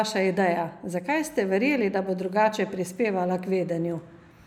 vaša ideja, zakaj ste verjeli, da bo drugače prispevala k vedenju?